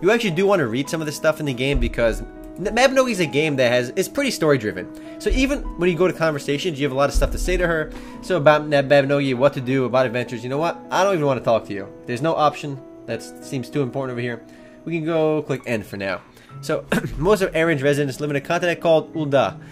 You actually do want to read some of the stuff in the game because Mabinogi is a game that has is pretty story driven. So even when you go to conversations, you have a lot of stuff to say to her. So about Mabinogi, what to do, about adventures. You know what? I don't even want to talk to you. There's no option. That seems too important over here. We can go click end for now. So most of Erin's residents live in a continent called Ulda.